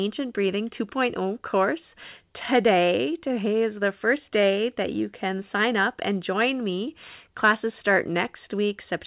Ancient Breathing 2.0 course today. Today is the first day that you can sign up and join me. Classes start next week,